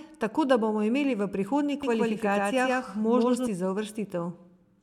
tako da bomo imeli v prihodnjih kvalifikacijah možnosti za uvrstitev.